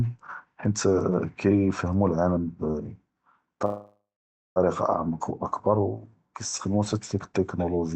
חינת כיפהמו אלעאלם בטראיקה אַעמק ו אַכבר، ו כיסתעמלוה פ אלתוכלונוג’יא